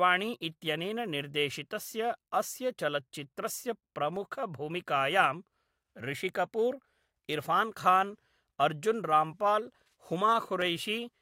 अड्वाणी इत्यनेन निर्देशितस्य अस्य चलच्चित्रस्य प्रमुखभूमिकायाम् ऋषि कपूर्, इर्फ़ान् खान्, अर्जुन् राम्पाल्, हुमा कुरैशी,